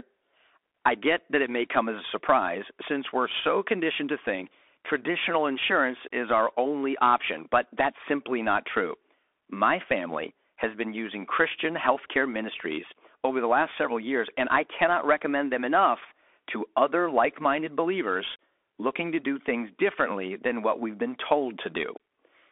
I get that it may come as a surprise since we're so conditioned to think traditional insurance is our only option, but that's simply not true. My family has been using Christian healthcare ministries over the last several years, and I cannot recommend them enough to other like minded believers looking to do things differently than what we've been told to do.